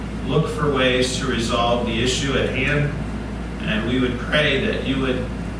look for ways to resolve the issue at hand. And we would pray that you would